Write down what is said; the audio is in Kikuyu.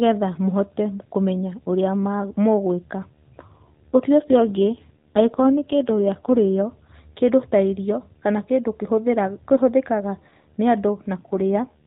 nĩgetha mũhote kũmenya ũrĩa mũgwĩka. Ũndũ ũcio ũngĩ, angĩkorwo nĩ kĩndũ gĩa kũrĩo, kĩndũ ta irio, kana kĩndũ kĩhũthĩkaga nĩ andũ na kũrĩa,